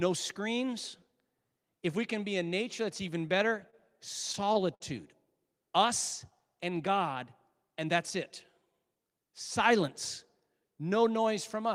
no screams. If we can be in nature, that's even better. Solitude, us and God, and that's it. Silence, no noise from